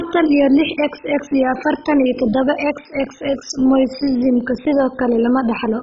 afartan iyo lix Xx iyo afartan iyo todaba, XXX mosaicism sidoo kale lama dhaxlo.